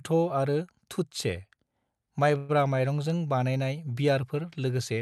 जुथ' आरो थुत्से, माइब्रा माइरंजों बानायनाइ बियरफोर लोगोसे